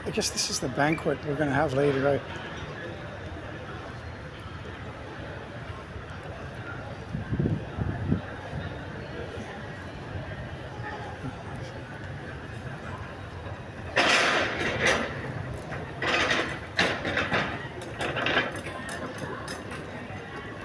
I guess this is the banquet we're going to have later. I,